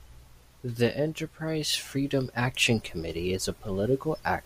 The Enterprise Freedom Action Committee is a political